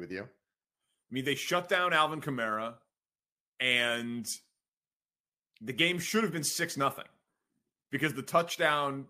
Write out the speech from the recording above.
with you. I mean, they shut down Alvin Kamara, and the game should have been six nothing because the touchdown